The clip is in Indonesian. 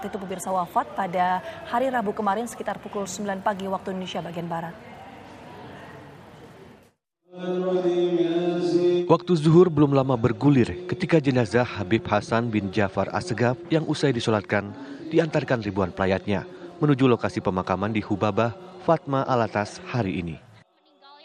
itu pemirsa wafat pada hari Rabu kemarin sekitar pukul 9 pagi waktu Indonesia bagian Barat. Waktu zuhur belum lama bergulir ketika jenazah Habib Hasan bin Ja'far Asegaf yang usai disolatkan diantarkan ribuan pelayatnya menuju lokasi pemakaman di Hubabah, Fatma Alatas hari ini.